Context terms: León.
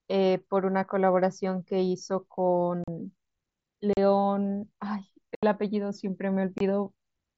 eh, por una colaboración que hizo con, León, ay, el apellido siempre me olvido,